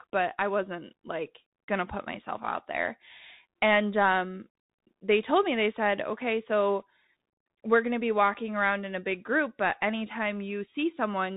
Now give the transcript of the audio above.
but I wasn't like going to put myself out there. And um they told me they said, "Okay, so we're going to be walking around in a big group, but anytime you see someone,